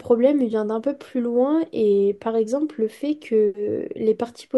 problème il vient d'un peu plus loin et par exemple le fait que euh, les partis